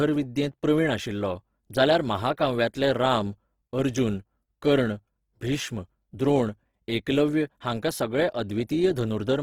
विद्येंत प्रवीण आशिल्लो, जाल्यार महाकाव्यांतले राम, अर्जुन, कर्ण, भीष्म, द्रोण, एकलव्य हांकां सगळे अद्वितीय धनुर्धर